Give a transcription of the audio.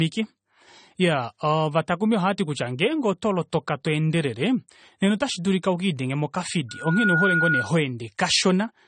Iyaa ovatakumi ohavati kutya ngeenge oto lotoka toendelele nena ota shidulika ukelidenge mokafidi onghene ouhole ngoone honde hoende kashana